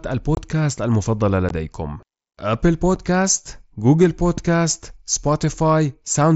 البودكاست المفضلة لديكم أبل بودكاست، جوجل بودكاست، سبوتيفاي، ساوند